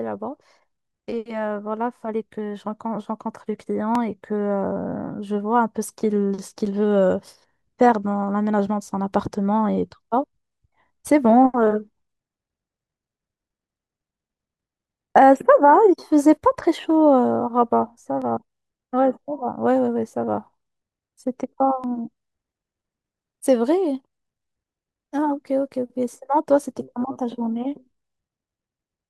là-bas. Et euh, voilà, fallait que je rencontre, je rencontre le client et que euh, je vois un peu ce qu'il ce qu'il veut euh, faire dans l'aménagement de son appartement et tout ça. C'est bon. euh. Euh, ça va, il faisait pas très chaud, euh, Rabat. Ça va. Ouais, ça va. Ouais, ouais, ouais, ça va. C'était pas... C'est vrai? Ah, ok, ok, ok. Sinon, toi, c'était comment ta journée?